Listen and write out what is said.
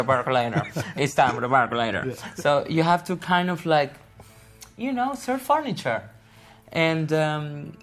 percolator, it's time for the percolator. Yeah. So you have to kind of like, you know, serve furniture and um,